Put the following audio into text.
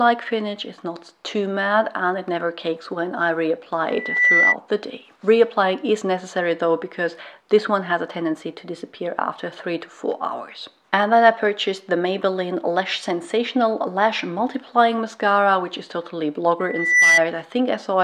finish. It's not too matte and it never cakes when I reapply it throughout the day. Reapplying is necessary though because this one has a tendency to disappear after 3 to 4 hours. And then I purchased the Maybelline Lash Sensational Lash Multiplying Mascara, which is totally blogger inspired. I think I saw